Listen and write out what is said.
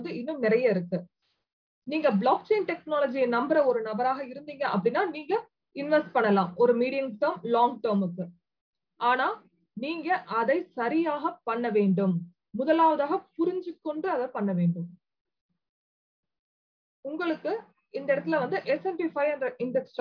வந்து இன்னும் நிறைய இருக்கு நீங்க பிளாக் செயின் டெக்னாலஜியை நம்புற ஒரு நபராக இருந்தீங்க அப்படின்னா நீங்க இன்வெஸ்ட் பண்ணலாம் ஒரு மீடியம் டேர்ம் லாங் டேர்முக்கு ஆனா நீங்க அதை சரியாக பண்ண வேண்டும் முதலாவதாக புரிஞ்சு கொண்டு அதை பண்ண வேண்டும் உங்களுக்கு இந்த இடத்துல வந்து எஸ்என்பி ஃபைவ் ஹண்ட்ரட் இண்டெக்ஸ்